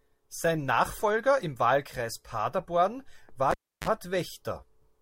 Sein Nachfolger im Wahlkreis Paderborn war Gerhard Wächter.